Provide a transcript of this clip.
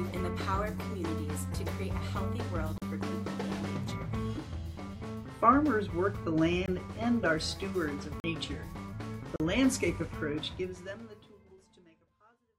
in the power of communities to create a healthy world for people. and nature. Farmers work the land and are stewards of nature. The landscape approach gives them the tools to make a positive